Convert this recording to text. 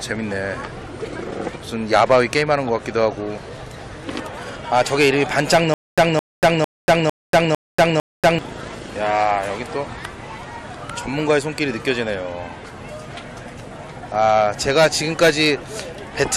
재밌네. 무슨 야바위 게임하는 것 같기도 하고. 아 저게 이름이 반짝농인 야 여기 또 전문가의 손길이 느껴지네요 아 제가 지금까지